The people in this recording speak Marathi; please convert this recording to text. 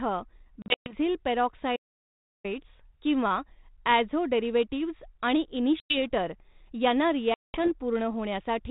बेन्झील पेरॉक्साइड परसल्फेट्स किंवा ॲझो डेरिव्हेटिव्ज आणि इनिशिएटर यांना रिॲक्शन पूर्ण होण्यासाठी